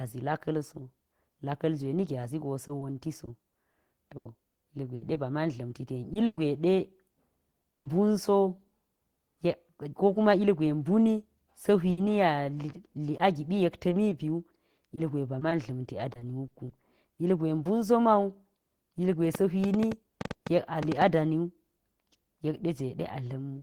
Gyazi laka̱l so, laka̱l jwe ni gyazi jo sa̱a̱ wonti so. to ilgwe ba man dla̱mti ten ilgwe ɗe mbun so, ko kuma ilgwe mbuni, sa̱a̱ hwini yek ali a giɓi yek ta̱mi bi wu, ilgwe ba man dl-amti a dani wuk gu. ilgwe mbun so ma wu, ilgwe sa̱ hwini, yek a li a dani wu. yekɗe jee ɗe a dla̱m wu.